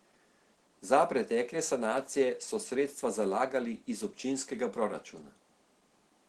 Za pretekle sanacije so sredstva zalagali iz občinskega proračuna.